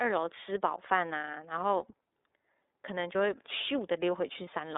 楼吃饱饭啊，然后可能就会咻的溜回去三